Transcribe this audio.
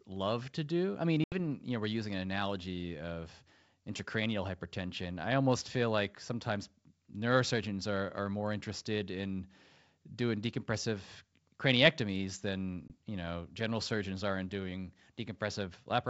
love to do. I mean, even you know, we're using an analogy of intracranial hypertension. I almost feel like sometimes neurosurgeons are, are more interested in doing decompressive craniectomies than you know general surgeons are in doing decompressive